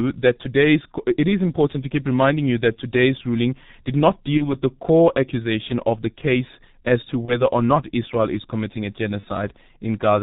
that today's it is important to keep reminding you that today's ruling did not deal with the core accusation of the case as to whether or not Israel is committing a genocide in Gaza.